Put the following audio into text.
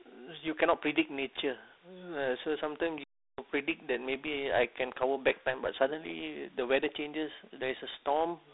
you cannot predict nature so sometime predict that maybe I can cover back time but suddenly the weather changes there is a storm